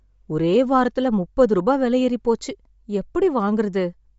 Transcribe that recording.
ஒரே வாரத்துல முப்பது ரூபா விலை ஏறிப்போச்சு. எப்படி வாங்குறது?